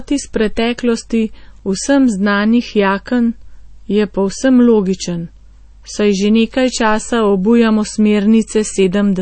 iz preteklosti vsem znanih jaken je povsem logičen, saj že nekaj časa obujamo smernice